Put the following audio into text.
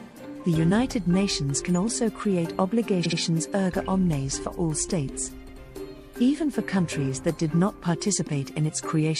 The United Nations can also create obligations erga omnes for all states. Even for countries that did not participate in its creation